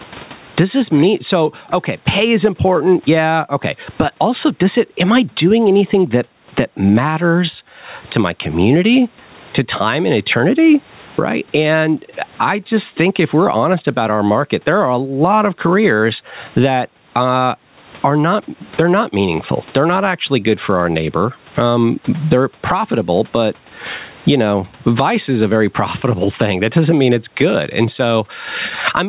does this mean so okay pay is important yeah okay but also does it am i doing anything that that matters to my community, to time and eternity, right? And I just think if we're honest about our market, there are a lot of careers that uh, are not they're not meaningful. They're not actually good for our neighbor. Um, they're profitable, but you know, vice is a very profitable thing. That doesn't mean it's good. And so I'm